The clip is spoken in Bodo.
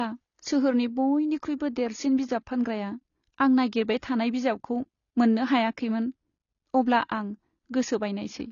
सोहोरनि बयनिख्रुइबो देरसिन बिजाब फानग्राया आं नागिरबाय थानाय बिजाबखौ मोननो हायाखैमोन, अब्ला आं गोसो बायनायसै।